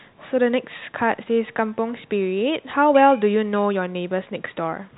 so the next card says kampung Spirit how well do you know your neighbours next door